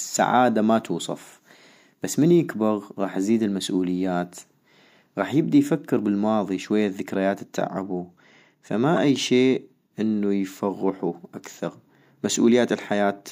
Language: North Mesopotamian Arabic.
سعادة ما توصف - بس من يكبغ غاح تزيد المسؤوليات غاح يبدي يفكر بالماضي شوية الذكريات اتعبو - فما اي شي انو يفغحو اكثغ، مسؤوليات الحياة